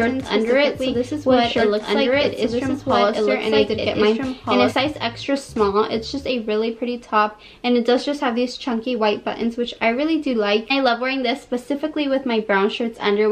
specifically with shirts under it. So this is what it looks like. It is from Hollister and I did get mine in a size extra small. It's just a really pretty top and it does just have these chunky white buttons which I really do like. I love wearing this this, specifically with my brown shirts under,